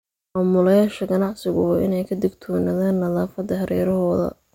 Maamulayaasha ganacsigu waa inay ka digtoonaadaan nadaafadda hareerahooda.